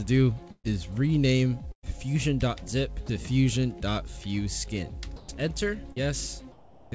do is rename fusion.zip to skin. Enter, yes,